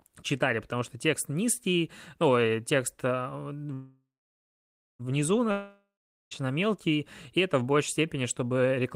читали, потому что текст низкий, ой, текст э, внизу мелкий, и это в большей степени, чтобы